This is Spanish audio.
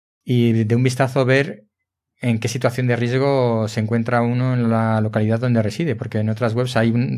y de un vistazo ver en qué situación de riesgo se encuentra uno en la localidad donde reside, porque en otras webs hay